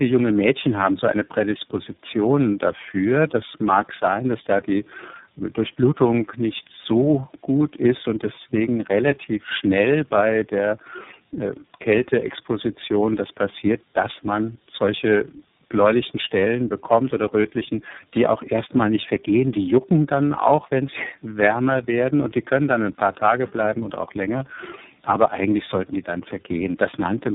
junge Mädchen haben so eine Prädisposition dafür. Das mag sein, dass da die Durchblutung nicht so gut ist und deswegen relativ schnell bei der äh, Kälteexposition das passiert, dass man solche bläulichen Stellen bekommt oder rötlichen, die auch erstmal nicht vergehen. Die jucken dann auch, wenn sie wärmer werden und die können dann ein paar Tage bleiben und auch länger aber eigentlich sollten die dann vergehen. Das nannte